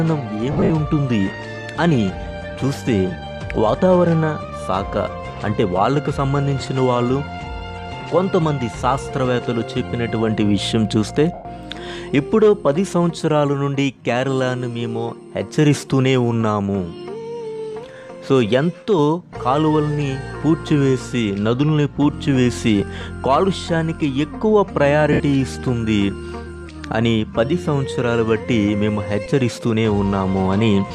ఏమై ఉంటుంది అని చూస్తే వాతావరణ శాఖ అంటే వాళ్ళకు సంబంధించిన వాళ్ళు కొంతమంది శాస్త్రవేత్తలు చెప్పినటువంటి విషయం చూస్తే ఇప్పుడు పది సంవత్సరాల నుండి కేరళను మేము హెచ్చరిస్తూనే ఉన్నాము సో ఎంతో కాలువల్ని పూడ్చివేసి నదుల్ని పూడ్చివేసి కాలుష్యానికి ఎక్కువ ప్రయారిటీ ఇస్తుంది అని పది సంవత్సరాలు బట్టి మేము హెచ్చరిస్తూనే ఉన్నాము అని